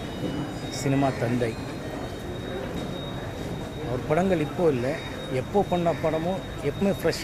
cinema தந்தை அவர் படங்கள் இப்போது இல்லை எப்போ பண்ண படமும் எப்போவுமே ஃப்ரெஷ்ஷாக